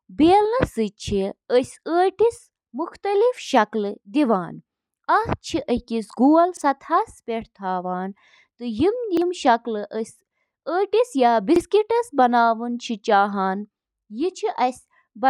Hair dryer, چُھ اکھ electro mechanical آلہ یُس نم مَس پیٹھ محیط یا گرم ہوا چُھ وایان تاکہِ مَس خۄشٕک کرنہٕ خٲطرٕ چُھ آبُک بخارات تیز گژھان۔ ڈرائر چِھ پرتھ سٹرینڈ